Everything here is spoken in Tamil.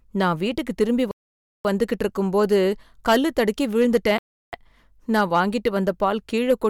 நான் வீட்டுக்கு திரும்பி வந்துக்கிட்டு இருக்கும்போது கல்லு தடுக்கி விழுந்துட்டேன், நான் வாங்கிட்டு வந்த பால் கீழ